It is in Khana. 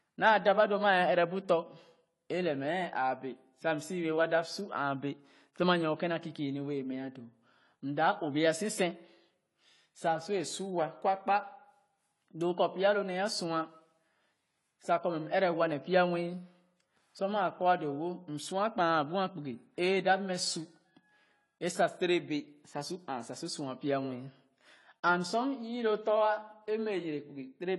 naa da ba lo maa ɛrɛ bu tɔ̃ e lɛɛ mɛ āā bee sa m su wɛɛ wa dap su āā bee tema nyor kèn na kii kii ni bee meah doo m dap o bua su sèn sa seah su wa kwa kpa doo kɔ pya lo nee a sua sakɔ m ɛrɛ wa ne pya nwii sor maa kɔ doo-wo m sua kpaa abua kpugi ēē dap mɛ su e sa tere bee sa su aa a su sua pya nwii and sor m yii lo tɔ̃ ah e m bɛɛ yerw kpugi tere